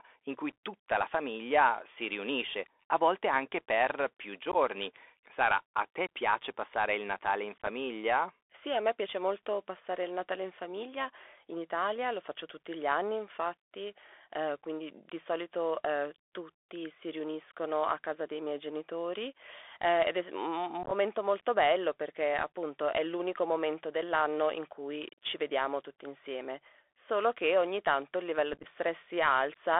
in cui tutta la famiglia si riunisce, a volte anche per più giorni. Sara, a te piace passare il Natale in famiglia? Sì, a me piace molto passare il Natale in famiglia in Italia, lo faccio tutti gli anni infatti, eh, quindi di solito eh, tutti si riuniscono a casa dei miei genitori eh, ed è un momento molto bello perché appunto è l'unico momento dell'anno in cui ci vediamo tutti insieme, solo che ogni tanto il livello di stress si alza